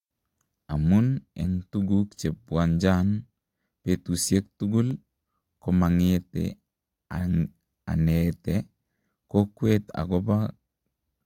amun en tuguk chebwanjan petusiek tuguul , komangete anete kokwet agoba